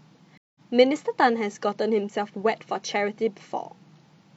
Minister Tan has gotten himself wet for charity before